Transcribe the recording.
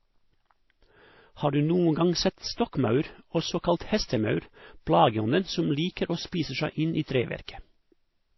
Har du noen gang sett stokkmaur, også kalt hestemaur, plageånden som liker å spise seg inn i treverket?